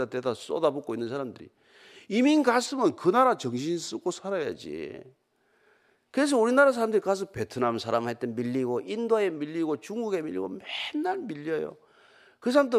대다 쏟아붓고 있는 사람들이 이민 갔으면 그 나라 정신 쓰고 살아야지. 그래서 우리나라 사람들이 가서 베트남 사람한테 밀리고 인도에 밀리고 중국에 밀리고 맨날 밀려요. 그 사람들